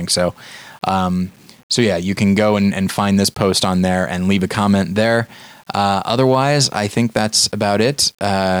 think so. Um, so yeah, you can go and, and find this post on there and leave a comment there. Uh, otherwise, I think that's about it. Uh,